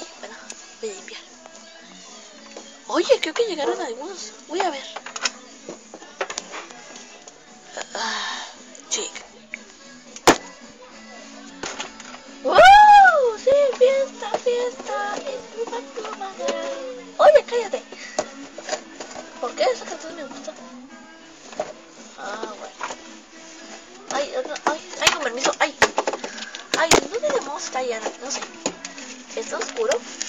bueno, voy a limpiar. Oye, creo que llegaron algunos. Voy a ver. Chic ah, chica. ¡Sí! ¡Fiesta, fiesta! ¡En ¡Oye, cállate! no, sé. ¿Está oscuro?